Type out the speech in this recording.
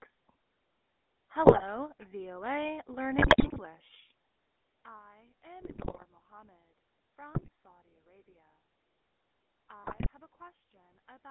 Hello, VOA Learning English. I am Noor Mohammed from Saudi Arabia. I have a question about